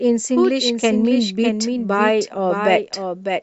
hoot in Singlish can mean beat buy or bet